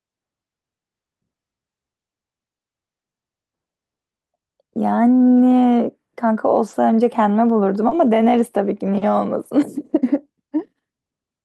Yani kanka olsa önce kendime bulurdum ama deneriz tabii ki niye olmasın.